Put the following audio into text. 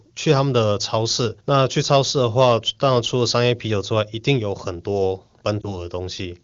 去他们的超市，那去超市的话，当然除了商业啤酒之外，一定有很多本的东西。